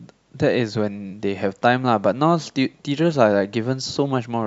that is when they have time lah but now t~ teachers are like given so much more